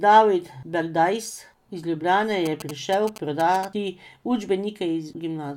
David Berdajs iz Ljubljane je prišel prodati učbenike iz gimnazije.